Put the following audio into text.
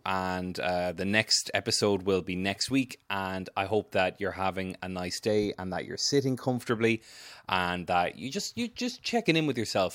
And uh, the next episode will be next week. And I hope that you're having a nice day and that you're sitting comfortably and that you just you just checking in with yourself